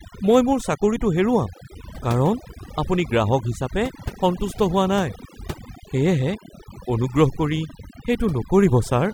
মই মোৰ চাকৰিটো হেৰুৱাম কাৰণ আপুনি গ্ৰাহক হিচাপে সন্তুষ্ট হোৱা নাই, সেয়েহে অনুগ্ৰহ কৰি সেইটো নকৰিব ছাৰ। (শ্বপ